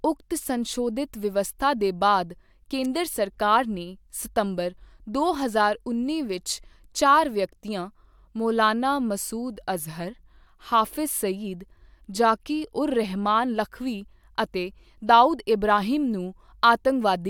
ਉਕਤ ਸੰਸ਼ੋਧਿਤ ਵਿਵਸਥਾ ਦੇ ਬਾਅਦ, ਕੇਂਦਰ ਸਰਕਾਰ ਨੇ ਸਤੰਬਰ ਦੋ ਹਜ਼ਾਰ ਉੱਨੀ ਵਿੱਚ ਚਾਰ ਵਿਅਕਤੀਆਂ ਮੌਲਾਨਾ ਮਸੂਦ ਅਜ਼ਹਰ, ਹਾਫਿਜ਼ ਸਈਦ, ਜ਼ਾਕਿ ਉਰ ਰਹਮਾਨ ਲਖਵੀ ਅਤੇ ਦਾਊਦ ਇਬ੍ਰਾਹਿਮ ਨੂੰ ਆਤੰਕਵਾਦੀ